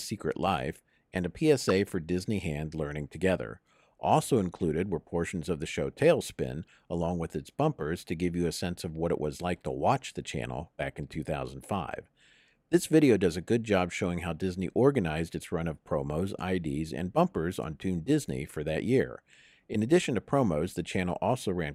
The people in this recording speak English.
Secret Life, and a PSA for Disney Hand Learning Together. Also included were portions of the show TaleSpin, along with its bumpers, to give you a sense of what it was like to watch the channel back in 2005. This video does a good job showing how Disney organized its run of promos, IDs, and bumpers on Toon Disney for that year. In addition to promos, the channel also ran